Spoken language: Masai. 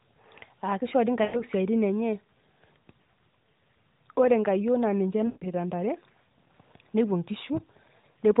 aa kishori i nkayiok isiatin enye. ore nkayiok naa ninche loirita ntare. nepuo nkishu nepuo